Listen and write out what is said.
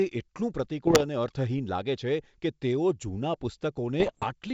તે એટલું પ્રતિકૂળ અને અર્થહીન લાગે છે કે તેઓ જૂના પુસ્તકોને આટલી